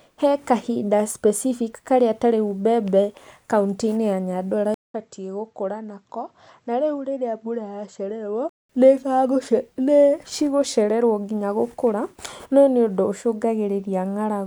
he kahinda specific karĩa ta rĩu mbembe kauntĩ-inĩ ya Nyandarua ibatiĩ gũkũra nako, na rĩu rĩrĩa mbura yacererwo nĩ cigũcererwo nginya gũkũra, noyũ nĩ ũndũ ũcũngagĩrĩria ng'aragu,